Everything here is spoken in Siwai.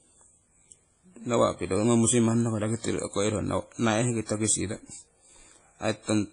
nawa' piro ongo musimangnoriko rakitiro naiheki tokisiro ai tongtong